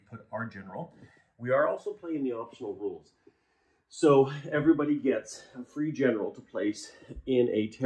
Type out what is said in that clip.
put our general. We are also playing the optional rules. So everybody gets a free general to place in a